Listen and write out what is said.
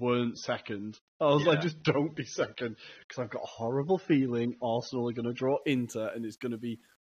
weren't second. I was yeah. like, just don't be second because I've got a horrible feeling Arsenal are going to draw Inter and it's going to be